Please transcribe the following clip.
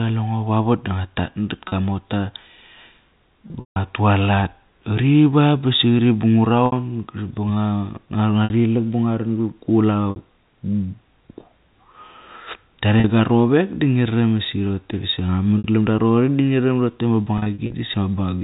qalengo vavat da ngua tat na gua mota. Va ngua tualat. Qari ba basi qari ba ngu raon, qari ba ngua rilak ba ngua ran ktia re gua rovek da ngi raram isi roqote dasi ngua man galam da roqori da ngi raram doqote ama bangagi dasi ama bangagi